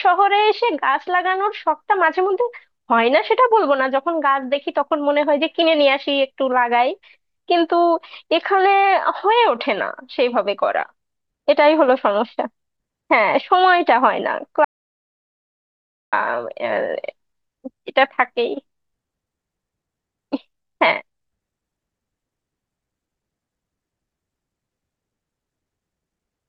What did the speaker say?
শহরে এসে গাছ লাগানোর শখটা মাঝে মধ্যে হয় না সেটা বলবো না যখন গাছ দেখি তখন মনে হয় যে কিনে নিয়ে আসি একটু লাগাই কিন্তু এখানে হয়ে ওঠে না সেইভাবে করা এটাই হলো সমস্যা হ্যাঁ সময়টা হয় না ক্লাস আহ, আহ, এটা থাকেই হ্যাঁ